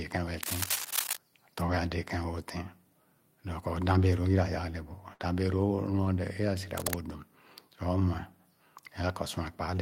déé wɛɛ tɛɛn, ā tɔghe kēn òò’ tɛɛn. Dōō kɔ o’dàm bēē lōō yiraya a’le bu; dōō kɔ o’dán bēē lōō nu o’lɛɛ, á asira bu o’dum, sor o’mue, ē kɔ sua kpa